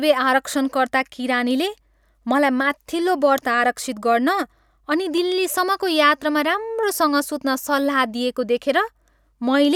आरक्षणकर्ता किरानीले मलाई माथिल्लो बर्थ आरक्षित गर्न अनि दिल्लीसम्मको यात्रामा राम्रोसँग सुत्न सल्लाह दिएको देखेर मैले